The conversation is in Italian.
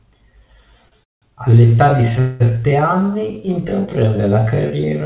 All'età di sette anni, intraprende la carriera di